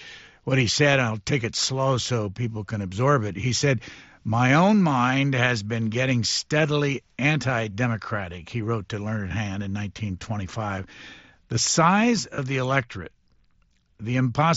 what he said. I'll take it slow so people can absorb it. He said, my own mind has been getting steadily anti democratic, he wrote to Learned Hand in 1925. The size of the electorate, the